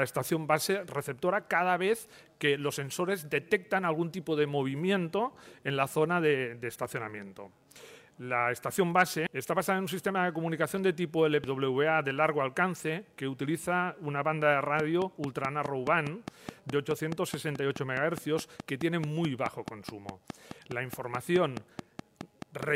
estación base receptora cada vez que los sensores detectan algún tipo de movimiento en la zona de, estacionamiento. La estación base Está basada en un sistema de comunicación de tipo LPWA de largo alcance que utiliza una banda de radio ultra Band de 868 MHz que tiene muy bajo consumo. La información